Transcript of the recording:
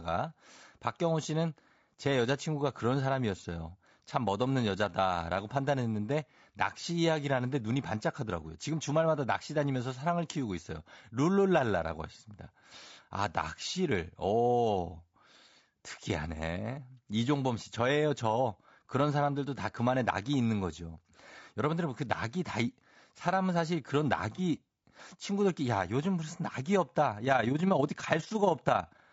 박경호 씨는 제 여자친구가 그런 사람이었어요. 참 멋없는 여자다라고 판단했는데 낚시 이야기라는데 눈이 반짝하더라고요. 지금 주말마다 낚시 다니면서 사랑을 키우고 있어요. 룰룰랄라라고 하셨습니다. 아, 낚시를. 오, 특이하네. 이종범 씨, 저예요, 저. 그런 사람들도 다 그만의 낙이 있는 거죠. 여러분들은 그 낙이 다, 사람은 사실 그런 낙이 친구들끼리 야 요즘 무슨 낙이 없다 야 요즘에 어디 갈 수가 없다